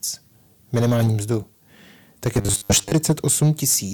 minimální mzdu, tak je to 148